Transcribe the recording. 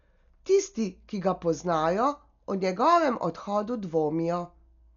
Tisti, ki ga poznajo, o njegovem odhodu dvomijo.